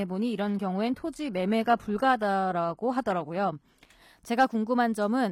이런 경우엔 토지 매매가 불가하다라고 하더라고요. 제가 궁금한 점은